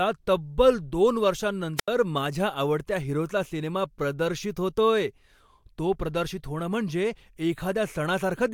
तब्बल दोन वर्षांनंतर माझ्या आवडत्या हिरोचा सिनेमा प्रदर्शित होतोय, तो प्रदर्शित होणं म्हणजे एखाद्या सणासारखं